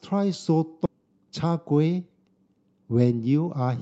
try Sotong Char Kway when you are